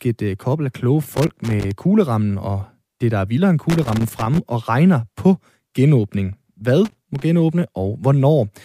et uh, øh, koblet af kloge folk med kuglerammen og det, der er vildere end kuglerammen, frem og regner på genåbning. Hvad må genåbne, og hvornår?